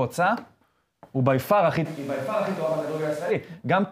רוצה, הוא ביפר הכי, היא ביפר הכי טובה בכדורגל הישראלי. גם